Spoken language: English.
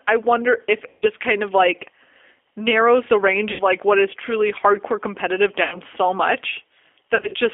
I wonder if just kind of like narrows the range like what is truly hardcore competitive down so much that it just